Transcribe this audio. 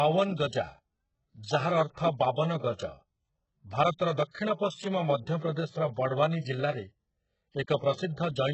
ବାୱନ୍‍ଗଜା, ଯାହାର ଅର୍ଥ ବାବନ ଗଜ, ଭାରତର ଦକ୍ଷିଣପଶ୍ଚିମ ମଧ୍ୟପ୍ରଦେଶର ବଡ଼ୱାନୀ ଜିଲ୍ଲାରେ ଏକ ପ୍ରସିଦ୍ଧ ଜୈନ